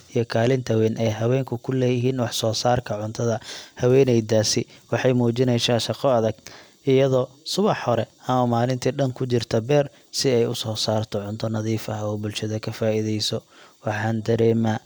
iyo kaalinta weyn ee haweenku ku leeyihiin wax-soo-saarka cuntada. Haweeneydaasi waxay muujinaysaa shaqo adag, iyadoo subax hore ama maalintii dhan ku jirta beer si ay u soo saarto cunto nadiif ah oo bulshada ka faa’iideyso. Waxaan dareemaa